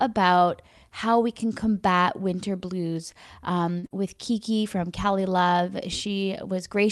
about how we can combat winter blues um, with Kiki from Calii Love. She was gracious